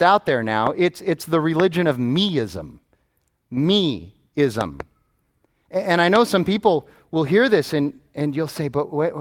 out there now. It's, it's the religion of meism. Meism. And I know some people will hear this and, and you'll say, but wait,